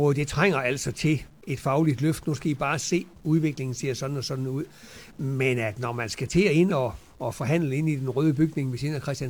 det trænger altså til et fagligt løft. Nu skal I bare se, udviklingen ser sådan og sådan ud. Men at når man skal til at ind og, og forhandle ind i den røde bygning ved siden af